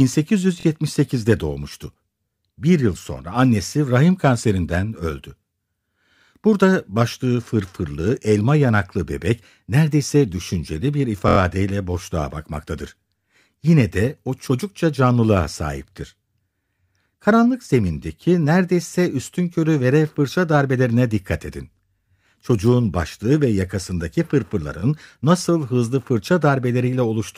1878'de doğmuştu. Bir yıl sonra annesi rahim kanserinden öldü. Burada başlığı fırfırlı, elma yanaklı bebek neredeyse düşünceli bir ifadeyle boşluğa bakmaktadır. Yine de o çocukça canlılığa sahiptir. Karanlık zemindeki neredeyse üstünkörü körü verev fırça darbelerine dikkat edin çocuğun başlığı ve yakasındaki fırfırların nasıl hızlı fırça darbeleriyle